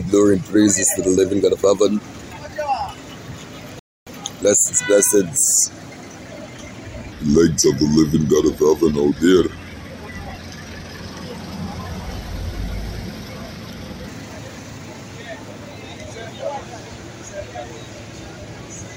glory, and praises to the living God of heaven. Blessings, blessings. Legs of the living God of heaven out there.